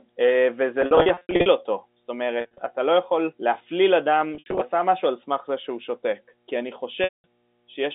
אה, וזה לא יפליל אותו. זאת אומרת, אתה לא יכול להפליל אדם שהוא עשה משהו על סמך זה שהוא שותק. כי אני חושב שיש